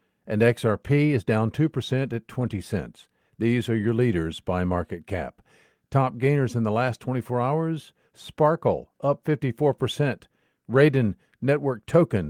and XRP is down 2% at 20 cents. These are your leaders by market cap. Top gainers in the last 24 hours Sparkle up 54%, Raiden Network Token